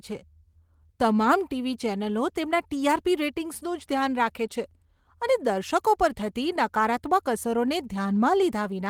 છે, તમામ ટીવી ચેનલો તેમના ટી.આર.પી. રેટિંગ્સનું જ ધ્યાન રાખે છે અને દર્શકો પર થતી નકારાત્મક અસરોને ધ્યાનમાં લીધા વિના